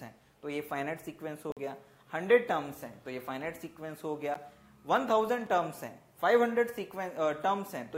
हैं तो ये फाइनाइट सीक्वेंस हो गया 100 टर्म्स हैं तो ये फाइनाइट सीक्वेंस हो गया 1000 टर्म्स हैं 500 सीक्वेंस टर्म्स हैं तो